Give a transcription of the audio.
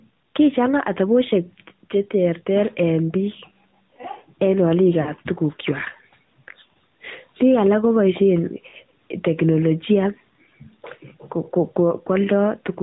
Kichanga atebosiek Che terter en bik en alik ab tugukwak bik alak koboisien teknolojia kialdo